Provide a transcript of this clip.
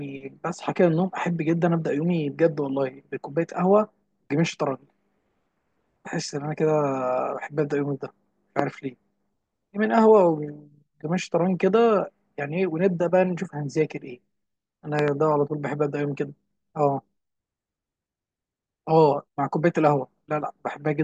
يعني بصحى كده من النوم احب جدا ابدا يومي بجد والله بكوبايه قهوه جميل شطرنج بحس ان انا كده بحب ابدا يومي ده مش عارف ليه من قهوه ومن جميل شطرنج كده يعني ايه ونبدا بقى نشوف هنذاكر ايه انا ده على طول بحب ابدا يومي كده اه اه مع كوبايه القهوه لا لا بحبها